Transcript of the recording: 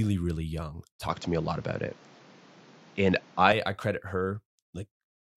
really young talked to me a lot about it. And I, I credit her, like,